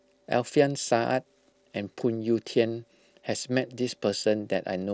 Alfian Sa'At and Phoon Yew Tien has met this person that I know